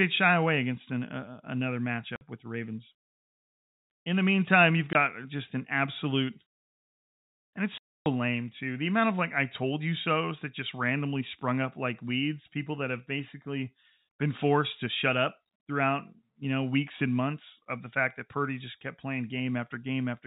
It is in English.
they'd shy away against an, uh, another matchup with the Ravens. In the meantime, you've got just an absolute and it's lame too. The amount of like I told you so's that just randomly sprung up like weeds, people that have basically been forced to shut up throughout, you know, weeks and months of the fact that Purdy just kept playing game after game after